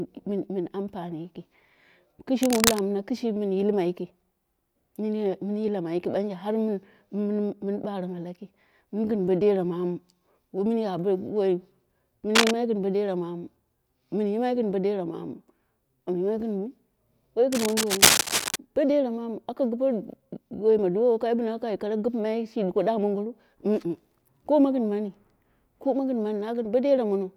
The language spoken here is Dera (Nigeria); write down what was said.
min amkani yiki, kishi wum iwa mini kishimin min yiluma yiki, min min yilama yiki banje har wi mamu womin yu bo wunu, min yimai gin bi dera mamu, ma yimai gin bo dera mamu, munye gin me wai wunduwai wu bo dera mam aka yipe womi waima wom waka binuu kui kuwo gipema, shi diko du nung tu thi koma gin umani, koma gin muni na gɨn bo dera muno